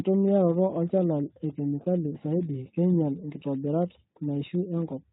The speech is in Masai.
Enkitumiaroto olchala e kemikali saidi keinyal kitobirat naishu enkop.